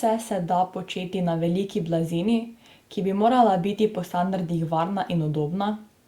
se da početi na veliki blazini, ki bi morala biti po standardih varna in udobna?